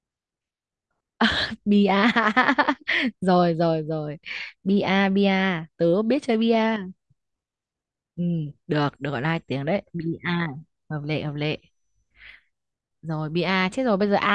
bia rồi rồi rồi bia bia tớ biết chơi bia ừ, được được gọi là hai tiếng đấy bia hợp lệ hợp lệ rồi bia chết rồi bây giờ a